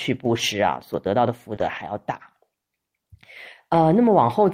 去布施啊，所得到的福德还要大。呃，那么往后